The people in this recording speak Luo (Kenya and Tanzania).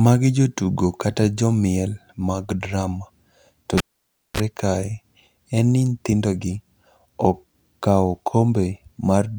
Magi jotugo kata jomiel mag drama. To kae en ni nyithindo gi okao okombe mar